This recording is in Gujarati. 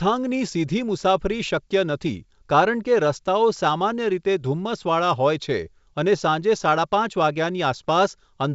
યુમથાંગની સીધી મુસાફરી શક્ય નથી કારણ કે રસ્તાઓ સામાન્ય રીતે ધુમ્મસવાળા હોય છે અને સાંજે સાડા પાંચ વાગ્યાની આસપાસ